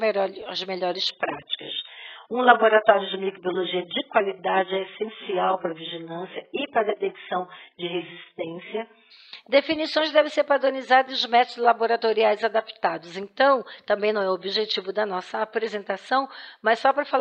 melhor, as melhores práticas. Um laboratório de microbiologia de qualidade é essencial para a vigilância e para a detecção de resistência. Definições devem ser padronizadas e os métodos laboratoriais adaptados. Então, também não é o objetivo da nossa apresentação, mas só para falar